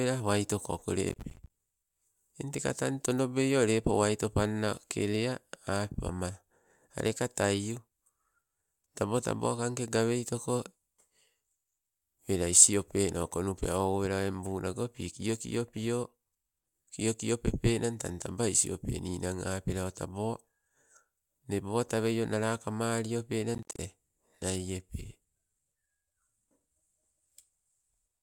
waitoko kole epe, eng tang teka tonobeio leppo waito panna ke lea, apama aleka taiu. Tabo tabo kangke gaweitoko, wela isi upeno konnupe, awa owela o eng bu nogopi, kiokio pio, kiokio pepennang tang taba isi ope ninang apela kamaliopenang te nai epee.